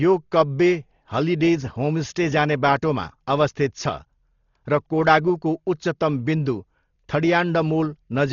यो Kabbe holidays homestay जाने बाटोमा अवस्थित छ र कोडागूको उच्चतम बिन्दु थडियान्डमोल